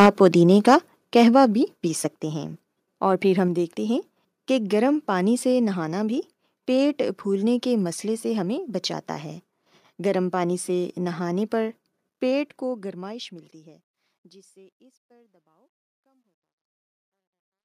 آپ پودینے کا قہوہ بھی پی سکتے ہیں اور پھر ہم دیکھتے ہیں کہ گرم پانی سے نہانا بھی پیٹ پھولنے کے مسئلے سے ہمیں بچاتا ہے گرم پانی سے نہانے پر پیٹ کو گرمائش ملتی ہے جس سے اس پر دباؤ کم ہوتا ہے اور غذائی